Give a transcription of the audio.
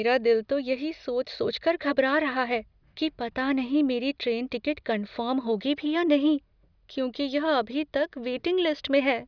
दिल तो यही सोच सोचकर घबरा रहा है कि पता नहीं मेरी ट्रेन टिकट कन्फर्म होगी भी या नहीं, क्योंकि यह अभी तक वेटिंग लिस्ट में है।